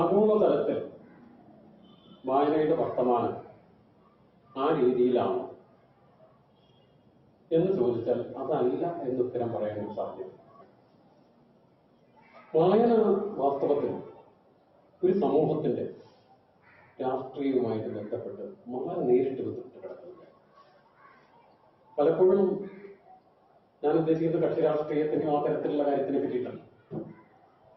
ആഗോള തലത്തിൽ വായനയുടെ വർത്തമാനം ആ രീതിയിലാണ് എന്ന് ചോദിച്ചാൽ അതല്ല എന്ന് ഉത്തരം പറയാൻ ഒരു സാധ്യത വായന വാസ്തവത്തിൽ ഒരു സമൂഹത്തിന്റെ രാഷ്ട്രീയവുമായിട്ട് ബന്ധപ്പെട്ട് വളരെ നേരിട്ട് ബന്ധപ്പെട്ട് കിടക്കുന്നില്ല പലപ്പോഴും ഞാൻ ഉദ്ദേശിക്കുന്നത് കക്ഷി രാഷ്ട്രീയത്തിനും ആ തരത്തിലുള്ള കാര്യത്തിനെ പറ്റിയിട്ടല്ല